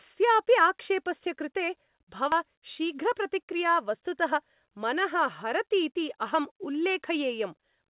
कस्यापि आक्षेपस्य कृते भवतः शीघ्रप्रतिक्रिया वस्तुतः मनः हरतीति अहं उल्लेखयेयम्।